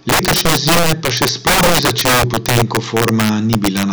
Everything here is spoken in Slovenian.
Letošnje zime pa še sploh ni začel, potem ko forma ni bila na